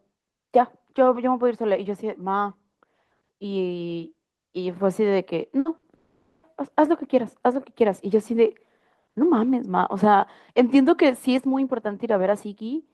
ya, yo, yo me puedo ir sola. Y yo así de, ma, y, y fue así de que, no, haz, haz lo que quieras, haz lo que quieras. Y yo así de, no mames, ma, o sea, entiendo que sí es muy importante ir a ver a Siki